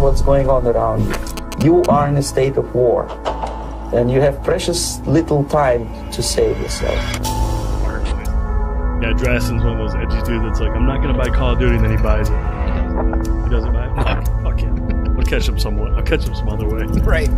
what's going on around you. You are in a state of war, and you have precious little time to save yourself. Yeah, Draston's one of those edgy dudes that's like, I'm not gonna buy Call of Duty, and then he buys it. He doesn't buy it? fuck him. I'll catch him somewhere. I'll catch him some other way. Right,